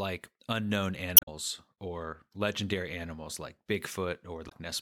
like unknown animals or legendary animals like Bigfoot or the Loch Ness